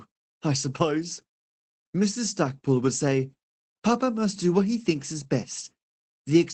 I suppose. Mrs. Stackpole would say, Papa must do what he thinks is best. The